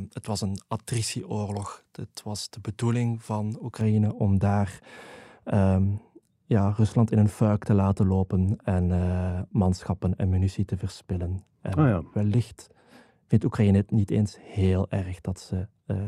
het was een attritieoorlog. Het was de bedoeling van Oekraïne om daar ehm, ja, Rusland in een fuik te laten lopen en eh, manschappen en munitie te verspillen. En ah, wellicht vindt Oekraïne het niet eens heel erg dat ze eh,